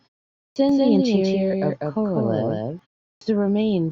Within the interior of Korolev is the remains